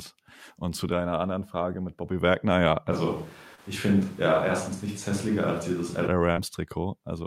Und zu deiner anderen Frage mit Bobby Wagner, ja, also ich finde ja erstens nichts hässlicher als dieses LR Rams Trikot. Also